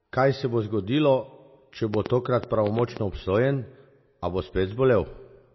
Kaj se bo zgodilo, če bo tokrat pravnomočno obsojen, a bo spet zbolel?